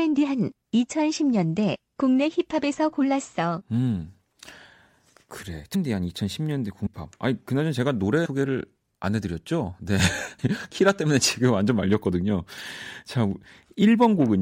트렌디한 2010년대 국내 힙합에서 골랐어. 음. 그래. 트렌디한 2010년대 국내 힙합. 아니, 그나저나 제가 노래 소개를 안 해드렸죠? 네. 키라 때문에 지금 완전 말렸거든요. 자, 1번